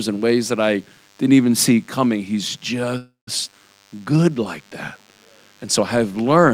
in ways that I didn't even see coming. He's just good like that. And so I have learned